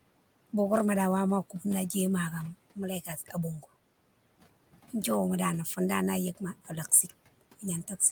Bougourma dane woma akoubouni a djéye makama mola yike a boungkou, ithiowouma dane foune dane na yéye makama alo sike agnata sike,